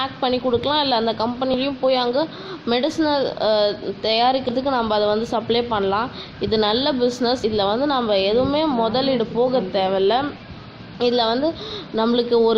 back பண்ணி கொடுக்கலாம் இல்லை அந்த கம்பெனிலையும் போய் அங்கே மெடிசனல் தயாரிக்கிறதுக்கு நம்ம அதை வந்து சப்ளை பண்ணலாம் இது நல்ல பிஸ்னஸ் இதில் வந்து நம்ம எதுவுமே முதலீடு போக தேவையில்லை இதில் வந்து நம்மளுக்கு ஒரு